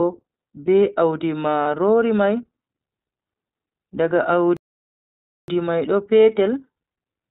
be audi marori mai daga audi mai do petel,